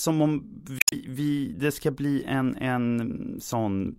som om vi, vi, det ska bli en, en sån